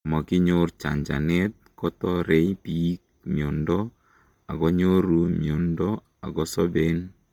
komokinyor chanchanet, kotorei biik miondo angonyoru miondo akosoben